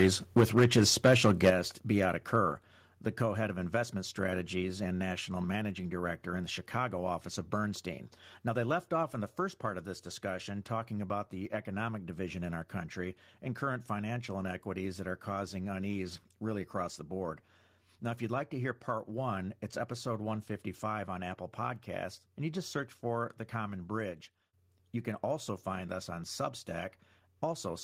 with Rich's special guest, Beata Kirr, the co head of investment strategies and national managing director in the Chicago office of Bernstein. Now, they left off in the first part of this discussion talking about the economic division in our country and current financial inequities that are causing unease really across the board. Now, if you'd like to hear part one, it's episode 155 on Apple Podcasts, and you just search for The Common Bridge. You can also find us on Substack. Also,